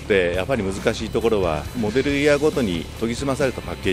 てやっぱり難しいところはモデルイヤーごとに研ぎ澄まされたパッケー